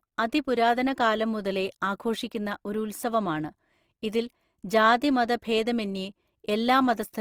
അതിപുരാതന കാലം മുതലേ ആഘോഷിക്കുന്ന ഒരു ഉത്സവമാണ്. ഇതിൽ ജാതിമതഭേദമന്യേ എല്ലാ മതസ്ഥരും